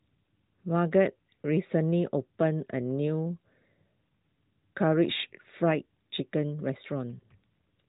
Marget recently opened a new Karaage Fried Chicken restaurant